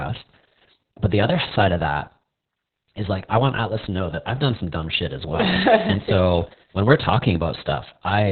trust but the other side of that is like I want Atlas to know that I've done some dumb shit as well. and so when we're talking about stuff, I